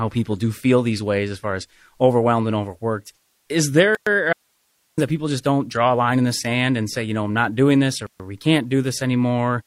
how people do feel these ways as far as overwhelmed and overworked. Is there that people just don't draw a line in the sand and say you know I'm not doing this or we can't do this anymore?